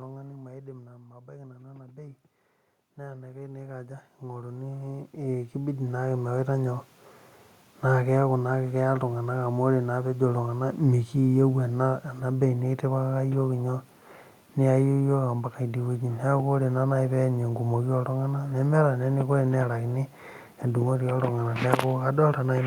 oltung'ani mabaiki nanu ena bei naa enaikash naa ekaja ening'oruni naa keeku naa ake keya iltung'anak amu ore naa peejo iltung'anak mikiiyieu ena bei nitipikaka iyiok inyoo niyaie iyiol ombaka idie neeku ore naaji peeyany enkumoi ooltung'anak nemeeta naa eneiko teneerakini endung'oti ooltung'anak neeku adolita naaji